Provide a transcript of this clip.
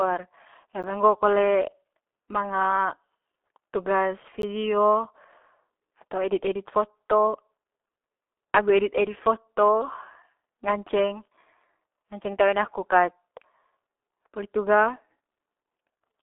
eme ngoo kole manga tugas vidio toe dit edit foto agu edit edit foto ngaceng ngaceng toi one aku kat poli hiitu ga